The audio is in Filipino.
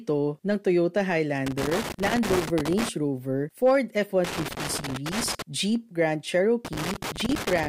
ito ng Toyota Highlander, Land Rover Range Rover, Ford F-150 series, Jeep Grand Cherokee, Jeep